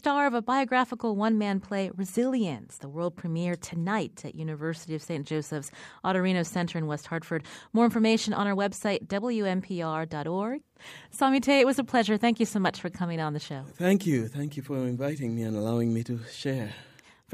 star of a biographical one man play, Resilience, the world premiere tonight at University of St. Joseph's Autorino Center in West Hartford. More information on our website, wnpr.org. Samite, it was a pleasure. Thank you so much for coming on the show. Thank you. Thank you for inviting me and allowing me to share.